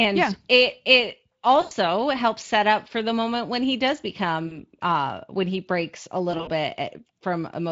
And yeah. it it also helps set up for the moment when he does become uh when he breaks a little bit eh, from